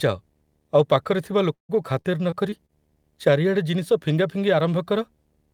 ଆଉ ପାଖରେ ଥିବା ଲୋକଙ୍କୁ ଖାତିର ନକରି ଚାରିଆଡ଼େ ଜିନିଷ ଫିଙ୍ଗାଫିଙ୍ଗି ଆରମ୍ଭ କର,